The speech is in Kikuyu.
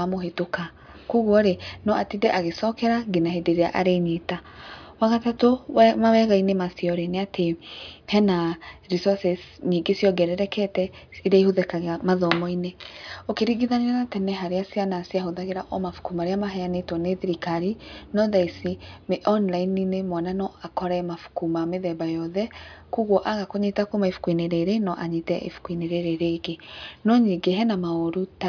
mũhetũka, kwoguo no atinde agĩcokĩra nginya rĩrĩa arĩnyita, wagatatũ mawega-inĩ macio rĩ nĩ atĩ hena resources nyingĩ ciongererekete iria ihũthĩkaga mathomoinĩ, ũkĩringithania na tene harĩa ciana cia hũthagĩra o mabuku marĩa mahenĩtwo nĩ thirikari, no thaa ici me online mwana no akore mabuku ma mĩthemba yothe, kwoguo aga kũnyita kuma ibuku-inĩ rĩrĩ no anyite ibuku-inĩ rĩrĩ rĩngĩ. No ningĩ hena maũru